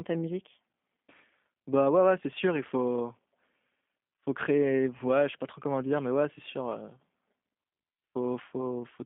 ta musique Bah ouais, ouais, c'est sûr, il faut, faut créer. Ouais, je sais pas trop comment dire, mais ouais, c'est sûr. Il Faut, faut, faut,